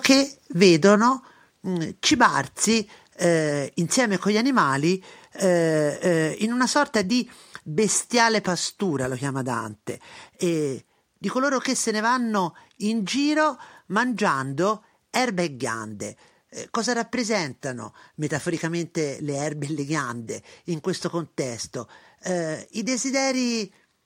che vedono mh, mm, cibarsi eh, insieme con gli animali eh, eh, in una sorta di bestiale pastura, lo chiama Dante, e di coloro che se ne vanno in giro mangiando erbe e ghiande. Eh, cosa rappresentano metaforicamente le erbe e le ghiande in questo contesto? Eh, I desideri